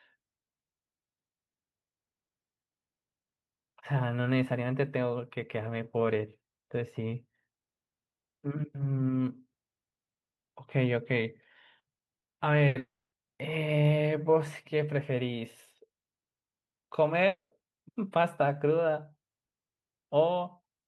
O sea, no necesariamente tengo que quedarme por él. Entonces sí. Mm, ok, ok. A ver, eh, ¿vos qué preferís? ¿Comer pasta cruda? o